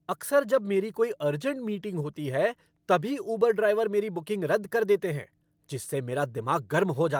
अक्सर जब मेरी कोई अर्जेंट मीटिंग होती है तभी उबर ड्राइवर मेरी बुकिंग रद्द कर देते हैं जिससे मेरा दिमाग गर्म हो